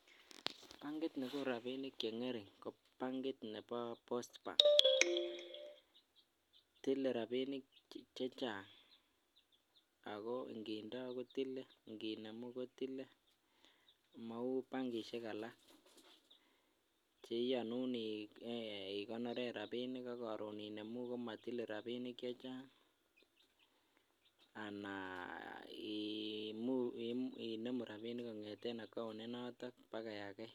Bankit nekonu rabinik chengerin ko bankit nebo Bosber ako inkindoo kotile ikinemu kotile mou bankishek alak cheiyonu eeh ikonoren ak korun imemuumko motile rabinik che Chang anaa iiimuu inemu rabinik kongeten account initon baka ake